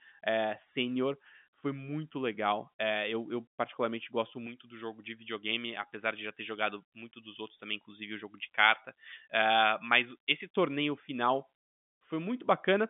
é, sênior. Foi muito legal. É, eu, eu, particularmente, gosto muito do jogo de videogame, apesar de já ter jogado muito dos outros também, inclusive o jogo de carta. É, mas esse torneio final foi muito bacana